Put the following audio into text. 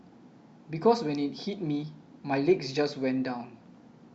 because when it hit me my legs just went down